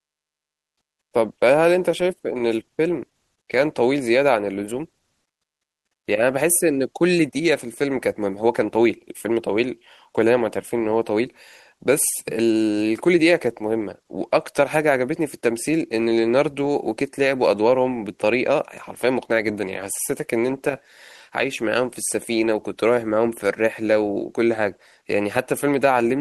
طب هل انت شايف ان الفيلم كان طويل زياده عن اللزوم يعني انا بحس ان كل دقيقه في الفيلم كانت مهمه هو كان طويل الفيلم طويل كلنا معترفين ان هو طويل بس ال... كل دقيقه كانت مهمه واكتر حاجه عجبتني في التمثيل ان ليوناردو وكيت لعبوا ادوارهم بطريقه حرفيا مقنعه جدا يعني حسستك ان انت عايش معاهم في السفينه وكنت رايح معاهم في الرحله وكل حاجه يعني حتى الفيلم ده علمني